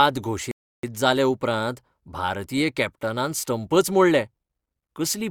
घोशीत जाले उपरांत भारतीय कॅप्टनानान स्टंपच मोडले. कसली